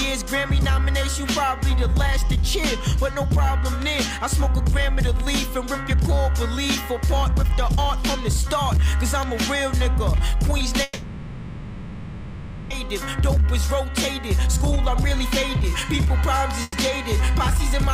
years, Grammy nomination, probably the last to cheer. But no problem there. I smoke a gram of the leaf and rip your core belief apart, part with the art from the start. Cause I'm a real nigga, Queens native. Dope is rotated. School, I'm really faded. People problems is dated. Posse's in